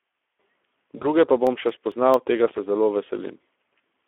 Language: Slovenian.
Druge pa bom še spoznal, tega se zelo veselim.